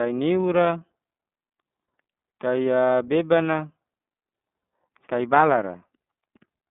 kai niu ra, kai a beban a, kai bala ra,